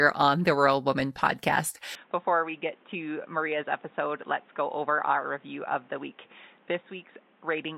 on the Rural Woman podcast. Before we get to Maria's episode, let's go over our review of the week. This week's rating